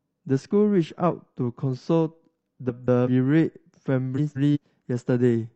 the school reached out to console the bereaved families yesterday